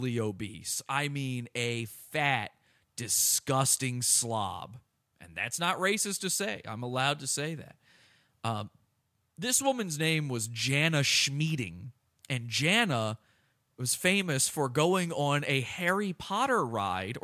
obese. I mean, a fat, disgusting slob. And that's not racist to say. I'm allowed to say that. Um, this woman's name was Jana Schmieding. And Jana was famous for going on a Harry Potter ride